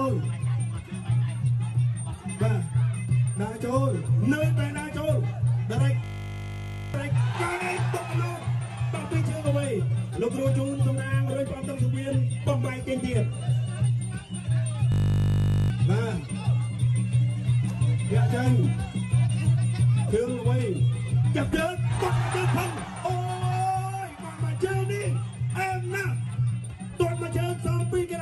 ូលបាទណាចូលនៅតែណាចូល direct direct កាយបុកលោកតោះពីជើងទៅវិញលោកគ្រូជូនសំណាងរយ5ដងសុវៀនបំបាយទៀតទៀត